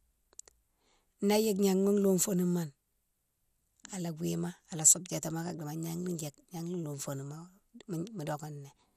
ni yike gnama lome fanimoni ala gouimo ala soubdiatimo alaka dimo gnané djike gnané lome fani mo, mo doké né,